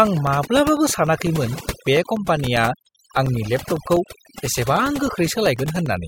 आं माब्लाबाबो सानाखैमोन बे कम्पानिया आंनि लेपटपखौ एसेबां गोख्रै सोलायगोन होननानै।